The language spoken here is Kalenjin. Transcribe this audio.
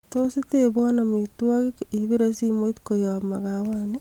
tos itebwon omitwogik ipire simoit koyob magawanin